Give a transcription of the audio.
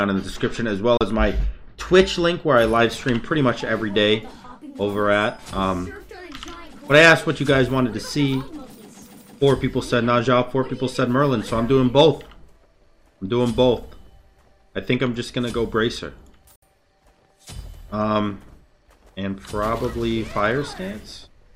in the description, as well as my Twitch link where I live stream pretty much every day over at. Um, but I asked what you guys wanted to see. Four people said Ne Zha, four people said Merlin, so I'm doing both. I'm doing both. I think I'm just gonna go Bracer. Um, and probably Fire Stance?